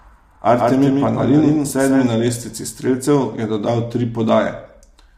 Artemi Panarin, sedmi na lestvici strelcev, je dodal tri podaje.